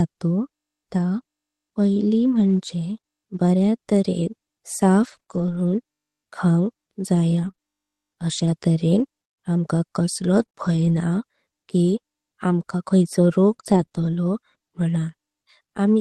खातो ता पयली म्हंजे बऱ्या। तऱ्हेन साफ करून खाऊंक जाय अश्या तऱ्हेन आमका। कसलोत भय ना की आमका खायचो रोग जातलो बी म्हणण। आमी